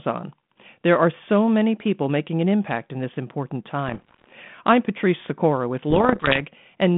Amazon. There are so many people making an impact in this important time. I'm Patrice Sikora with Laura Gregg and